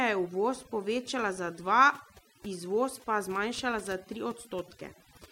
je uvoz povečala za dva, izvoz pa zmanjšala za tri odstotke.